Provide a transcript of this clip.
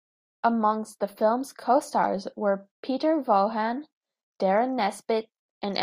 Among the film's co-stars were Peter Vaughan, Derren Nesbitt and